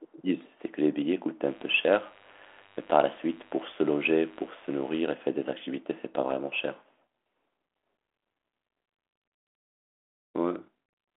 disent, c'est que les billets coûtent un peu cher. Mais par la suite, pour se loger, pour se nourrir et faire des activités, c'est pas vraiment cher. Ouais.